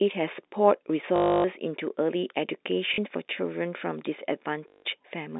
it has poured resources into early education for children from disadvantaged